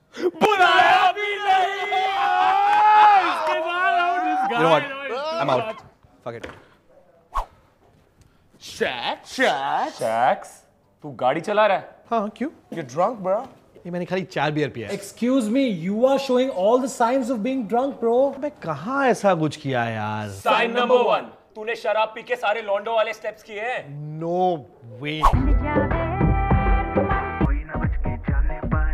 बुलाया भी नहीं इसके साथ out this guy. You know what? I'm out. Fuck it. Shaq. Shaq. Shaq's. तू गाड़ी चला रहा है हाँ क्यों यू ड्रंक ब्रा ये मैंने खाली चार बियर पिया excuse me you are showing all the science of being drunk bro मैं कहाँ ऐसा कुछ किया यार साइन नंबर वन तूने शराब पी के सारे लॉन्डो वाले स्टेप्स किए हैं नो वे